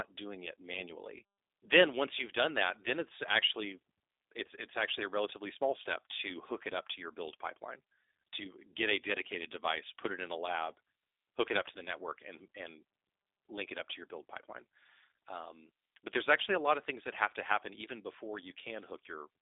doing it manually then once you've done that, then it's actually it's it's actually a relatively small step to hook it up to your build pipeline, to get a dedicated device, put it in a lab, hook it up to the network, and and link it up to your build pipeline. Um, but there's actually a lot of things that have to happen even before you can hook your